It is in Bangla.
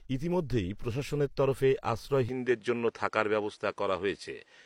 ইতিমধ্যেই প্রশাসনের তরফে আশ্রয়হীনদের জন্য থাকার ব্যবস্থা করা হয়েছে